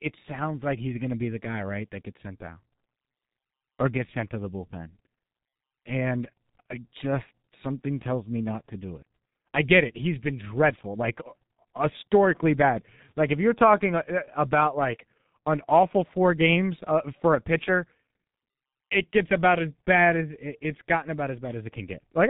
it sounds like he's going to be the guy, right, that gets sent out or gets sent to the bullpen. And I just, something tells me not to do it. I get it. He's been dreadful, like historically bad. Like, if you're talking uh, about like an awful four games uh, for a pitcher, it gets about as bad as it's gotten about as bad as it can get. Like